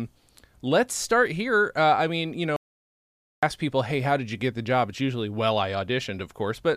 let's start here. Uh, I mean, you know, ask people, "Hey, how did you get the job?" It's usually, "Well, I auditioned, of course." But